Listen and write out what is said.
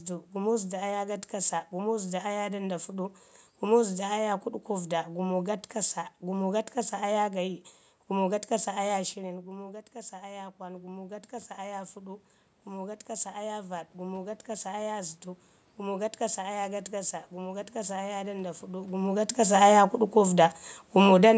zədu, gumu zədu aya gatkasa, gumu zədu aya Dandafuɗu, gumu zədu aya kuɗkufda, gumu gatkasa, gumu gatkasa aya gayi, gumu gatkasa aya shirim, gumu gatkasa aya kwan, gumu gatkasa aya fuɗu, gumu gatkasa aya vaɗ, gumu gatkasa aya zədu, gumu gatkasa aya gatkasa, gumu gatka aya Dandafuɗu, gumu gatkasa aya kuɗkufda, gumu